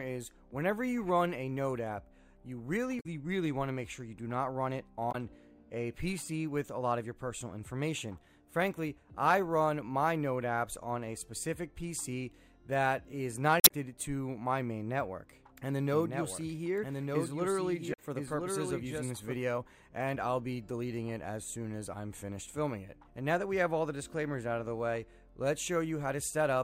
is whenever you run a Node app, you really, really, really want to make sure you do not run it on a PC with a lot of your personal information. Frankly, I run my Node apps on a specific PC that is not connected to my main network. And the node you'll see here is literally just for the purposes of using this video, and I'll be deleting it as soon as I'm finished filming it. And now that we have all the disclaimers out of the way, let's show you how to set up